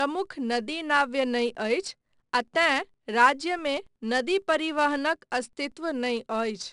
प्रमुख नदी नाव्य नहि अछि आ तेँ राज्यमे नदी परिवहनक अस्तित्व नहि अछि।